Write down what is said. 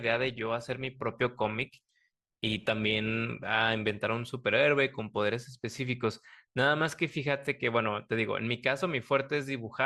idea de yo hacer mi propio cómic y también a inventar un superhéroe con poderes específicos. Nada más que fíjate que, bueno, te digo, en mi caso mi fuerte es dibujar